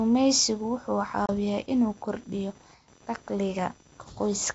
Kalluumaysigu wuxuu caawiyaa inuu kordhiyo dakhliga qoyska.